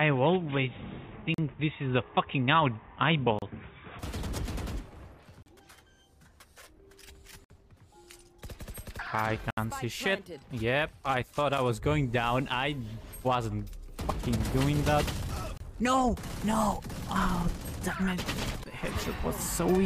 I always think this is the fucking out eyeball. I can't see shit. Yep, I thought I was going down. I wasn't fucking doing that. No, no, Oh, damn it. The headshot was so